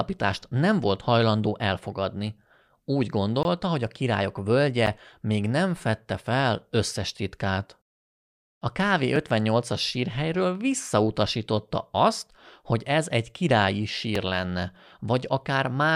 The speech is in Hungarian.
megállapítást nem volt hajlandó elfogadni úgy gondolta, hogy a királyok völgye még nem fedte fel összes titkát. A KV58-as sírhelyről visszautasította azt, hogy ez egy királyi sír lenne, vagy akár